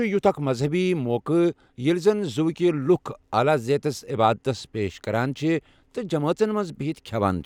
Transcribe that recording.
یُیھ اكھ مزہبی موقہٕ ییلہِ زن زوِكہِ لُكھ عالا ذیتس عبادتس پیش كران چھِ تہٕ جمٲژن منز بِہِتھ كھیوان